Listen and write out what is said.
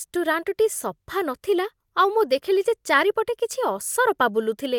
ରେଷ୍ଟୁରାଣ୍ଟଟି ସଫା ନଥିଲା ଆଉ ମୁଁ ଦେଖିଲି ଯେ ଚାରିପଟେ କିଛି ଅସରପା ବୁଲୁଥିଲେ ।